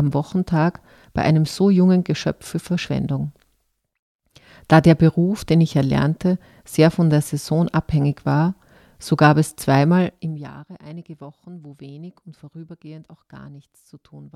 am Wochentag bei einem so jungen Geschöpf für Verschwendung. Da der Beruf, den ich erlernte, sehr von der Saison abhängig war, so gab es zweimal im Jahre einige Wochen, wo wenig und vorübergehend auch gar nichts zu tun